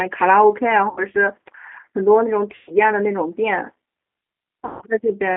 你卡拉 OK 啊，或是很多那种体验的那种店啊，在这边